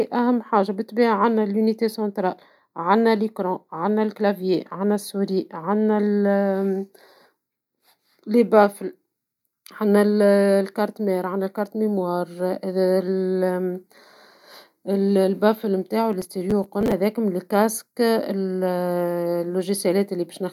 ، أهم حاجة بالطبيعة عنا الوحدة المركزية ، عنا الشاشة، عنا لوحة المفاتيح ، عنا الفأرة، عنا مكبرات الصوت ، عنا البطاقة الأم ، بطاقة الذاكرة ، مكبرات الصوت ستيريو كما قلنا ، السماعات والبرامج لي